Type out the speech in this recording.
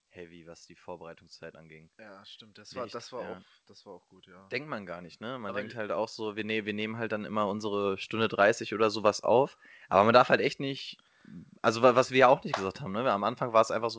heavy, was die Vorbereitungszeit anging. Ja, stimmt. Das war, das war ja. auch, das war auch gut, ja. Denkt man gar nicht, ne? Man aber denkt halt auch so, wir, ne, wir nehmen halt dann immer unsere Stunde 30 oder sowas auf. Aber man darf halt echt nicht also was wir ja auch nicht gesagt haben, ne? Am Anfang war es einfach so,